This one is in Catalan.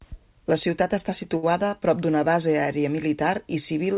La ciutat està situada prop d'una base aèria militar i civil